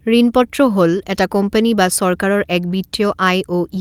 ঋণপত্ৰ হ'ল এটা কোম্পানী বা চৰকাৰৰ এক বিত্তীয় আইঅ'ইউ।